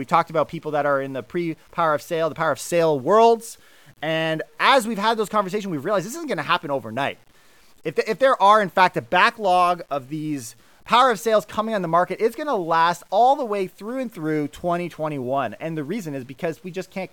We've talked about people that are in the pre power of sale, the power of sale worlds. And as we've had those conversations, we've realized this isn't going to happen overnight. If, the, if there are, in fact, a backlog of these power of sales coming on the market, it's going to last all the way through and through 2021. And the reason is because we just can't